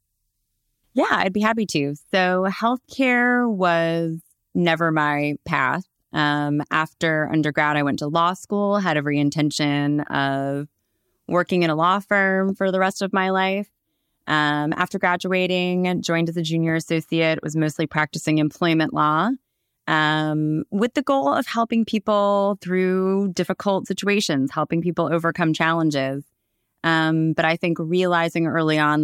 Yeah, I'd be happy to. So, healthcare was never my path. Um, after undergrad, I went to law school, had every intention of working in a law firm for the rest of my life. Um, after graduating, joined as a junior associate, was mostly practicing employment law um, with the goal of helping people through difficult situations, helping people overcome challenges. Um, but I think realizing early on